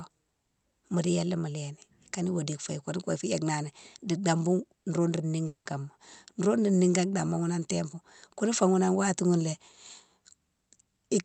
modi yané mo léni ikane wo dike faye di dambou nro ro nigane kama, nro ro nigane dama ghounou an temp, kounouk fé ghounne a watighounne lé,